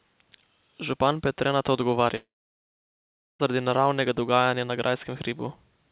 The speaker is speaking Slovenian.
Župan Petre na to odgovarja: zaradi naravnega dogajanja na grajskem hribu.